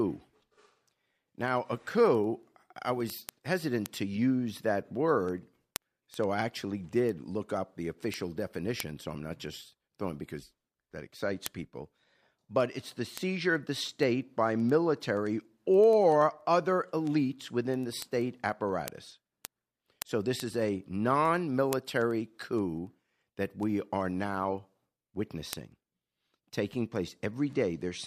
Now, a coup, I was hesitant to use that word, so I actually did look up the official definition, so I'm not just throwing because that excites people but it's the seizure of the state by military or other elites within the state apparatus. So this is a non military coup that we are now witnessing taking place every day. There's